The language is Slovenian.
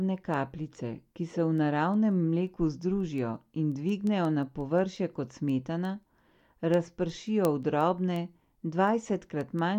kapljice, ki se v naravnem mleku združijo in dvignejo na površje kot smetana, razpršijo v drobne, dvajsetkrat